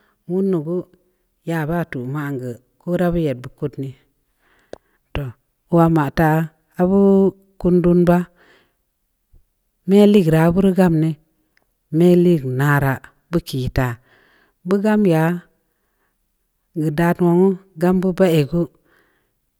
wunu gue yaa ba tun man gue kura bəa yə bukut nəə toh kwa mata abuu kun dun ba nəa lii gyra bur gamnəa mə lii na ra bukə ta bugam nya ga datun wa gam buu pa'a a gue